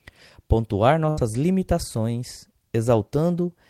pontuar nossas limitações, exaltando